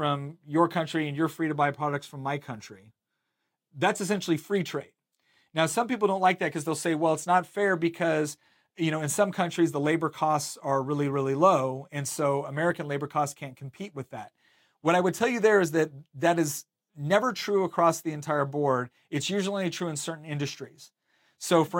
from your country and you're free to buy products from my country, that's essentially free trade. Now, some people don't like that because they'll say, well, it's not fair because you know, in some countries, the labor costs are really, really low. And so American labor costs can't compete with that. What I would tell you there is that that is never true across the entire board. It's usually true in certain industries. So, for